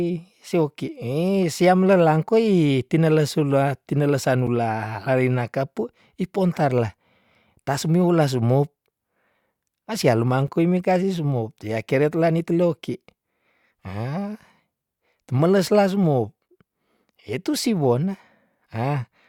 sioki siam lelang kui tinele sulda tinele sanula alina kapu ipontarla tasmi ula sumop, asia lumangkui mika si sumop tia keret lani tuloki "hah" temeles las sumop itu siwon "hah"